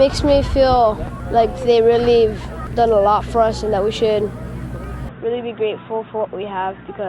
makes me feel like they really have done a lot for us and that we should really be grateful for what we have